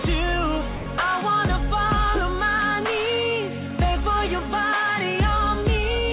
you, I wanna fall on my knees Beg for your body on me